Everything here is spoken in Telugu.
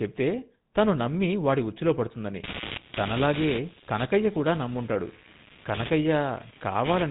చెప్తే తను నమ్మి వాడి ఉచ్చులో పడుతుందని తనలాగే కనకయ్య కూడా నమ్ముంటాడు కనకయ్య కావాలని